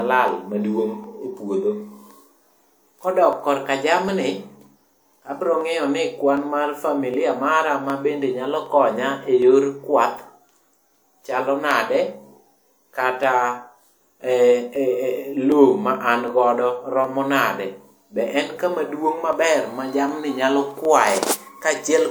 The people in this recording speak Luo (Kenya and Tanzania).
lal maduong' e puodho. Kodok korka jamni, abro ng'iyo ni kwan mar familia mara ma bende nyalo konya e yor kwath chalo nade kata lowo ma an godo romo nade, be en kama duong' maber ma jamni nyalo kwaye kaachiel